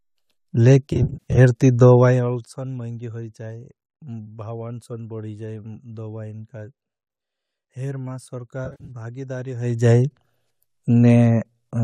लेकिन एर ती दवाई अलसन महिंगी होई जाए, भावानसन बड़ी जाए दवाईं काज। हर मां सरकारन भागिदारी होई जाए ने